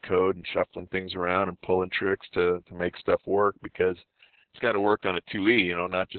code and shuffling things around and pulling tricks to to make stuff work because it's got to work on a 2E, you know, not